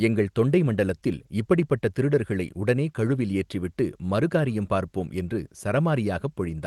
எங்கள் தொண்டை மண்டலத்தில் இப்படிப்பட்ட திருடர்களை உடனே கழுவில் ஏற்றிவிட்டு மறு காரியம் பார்ப்போம் என்று சரமாரியாகப் பொழிந்தான்.